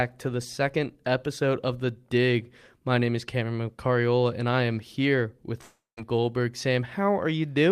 to the second episode of The Dig. My name is Cameron Cariola, and I am here with Goldberg. Sam, how are you